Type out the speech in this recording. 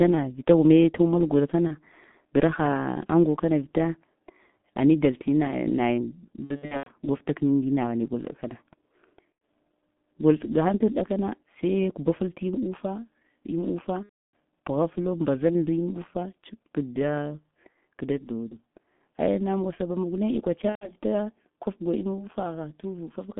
vita wume ta wunal gul kana graha ango kana vita ani dal tina nayin gargra gwaftakina nda inaghni gol ɗakana gol gahan todal ɗakana sai kubafla t imufa imufa pghaflo mbazalo da imufa t kda kdado da aya namuwa guloŋ ikwa tsa vita kufkuba imufagha tuwo fafa ka